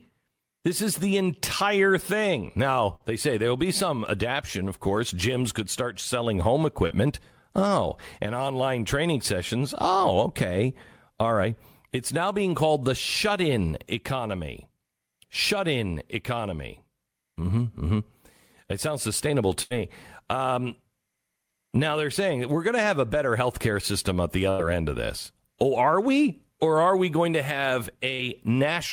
This is the entire thing. Now, they say there will be some adaptation, of course. Gyms could start selling home equipment. Oh, and online training sessions. Oh, okay. All right. It's now being called the shut in economy. Shut in economy. Mm-hmm, mm-hmm. It sounds sustainable to me. Um, now they're saying we're going to have a better healthcare system at the other end of this. Oh, are we? or are we going to have a